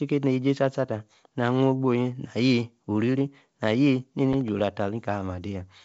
ne-jey tar-tar, taah, na, nuum, ogboyi tar, nayi-oriri, nayi-neni, iju-uru, atah-ali-kor, atamee, ade-yaa,